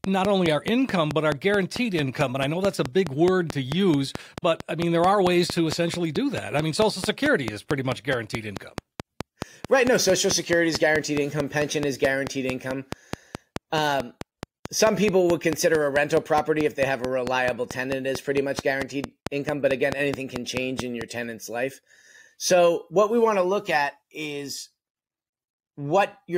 not only our income but our guaranteed income and i know that's a big word to use but i mean there are ways to essentially do that i mean social security is pretty much guaranteed income right no social security is guaranteed income pension is guaranteed income um, some people would consider a rental property if they have a reliable tenant is pretty much guaranteed income but again anything can change in your tenant's life so what we want to look at is what your